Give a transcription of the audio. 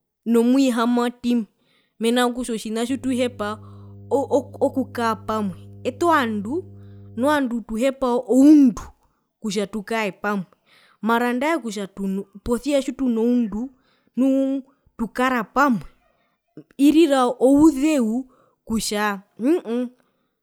nomwihamwatima mena rokutja otjina tjituhepa oku okukaa pamwe owete ovandu nu ovandu tuhepa oundu kutja tukae pamwe mara andae kutja tuno posia tjitunoundu nu tukara pamwe irira ouzeu kutjaa uummm